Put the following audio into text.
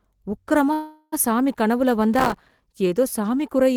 உக்கிரமா சாமி கனவுல வந்தா, ஏதோ சாமி குறை